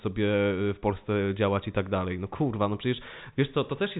sobie e, w Polsce działać i tak dalej. No kurwa, no przecież, wiesz co, to też